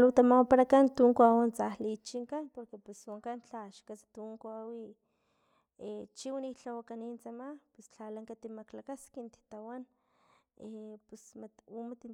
tamawaparakan tun kawawi tsa lichinkan porque pus wankan lhaxkats tun kawawi chiwani lhawakani tsama pus lhala katimaklakaskint tawan, pus mat u mat